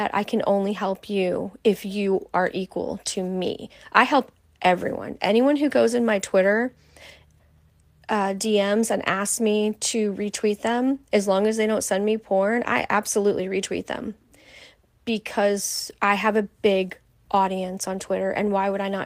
I can only help you if you are equal to me. I help everyone. Anyone who goes in my Twitter uh, DMs and asks me to retweet them, as long as they don't send me porn, I absolutely retweet them because I have a big audience on Twitter and why would I not